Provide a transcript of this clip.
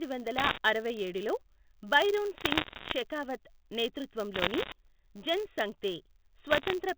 వందల అరవైఏడులో భైరోన్ సింగ్ షెకావత్ నేతృత్వంలోని జన్ సంఘ్తో స్వతంత్ర